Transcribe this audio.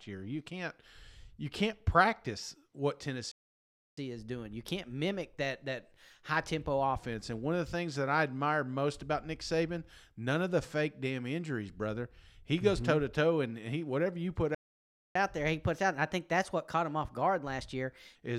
year. You can't you can't practice what Tennessee is doing. You can't mimic that that high tempo offense. And one of the things that I admire most about Nick Saban, none of the fake damn injuries, brother. He goes toe to toe, and he whatever you put out there, he puts out. And I think that's what caught him off guard last year is